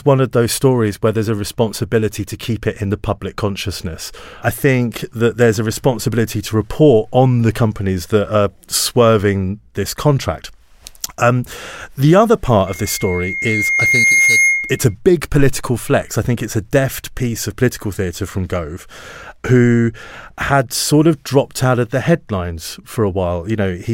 one of those stories where there's a responsibility to keep it in the public consciousness. I think that there's a responsibility to report on the companies that are swerving this contract. Um, the other part of this story is I think it's a it's a big political flex. I think it's a deft piece of political theatre from Gove who had sort of dropped out of the headlines for a while. You know, he